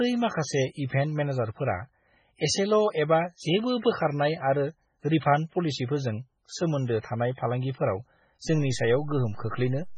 माखासे इभेन्ट मेनेजारफोरा एसेल' एबा जेबो बोखारनाय आरो रिफान्ड पलिसिफोरजों सोमोन्दो थानाय फालांगिफोराव जोंनि सायाव गोहोम खोख्लैनो